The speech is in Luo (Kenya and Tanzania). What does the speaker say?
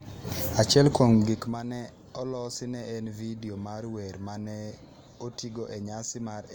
Achiel kuom gik ma ne olosi ne en vidio mar wer ma ne otigo e nyasi mar